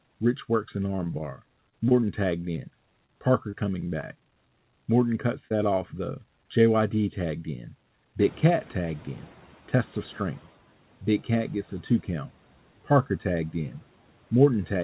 Rich works an armbar. Morton tagged in. Parker coming back. Morton cuts that off though. JYD tagged in. Big Cat tagged in. Test of strength. Big Cat gets a two count. Parker tagged in. Morton tagged